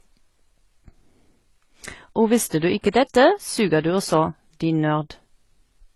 Og visste du ikke dette, suger du også, din nørd!